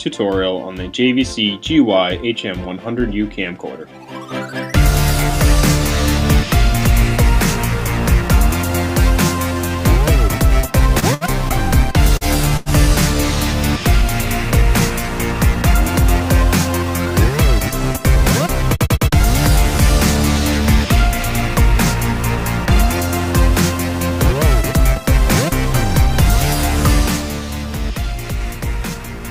tutorial on the JVC GY HM100U camcorder.